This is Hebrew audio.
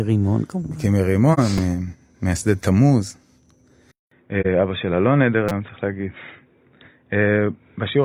רימון כמובן. מקימי רימון, מייסדי תמוז. אה, אבא של אלון עדר, היום צריך להגיד. אה, בשיעור